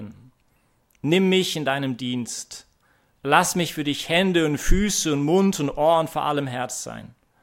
Nimm mich in deinem Dienst. Lass mich für dich Hände und Füße und Mund und Ohr und vor allem Herz sein.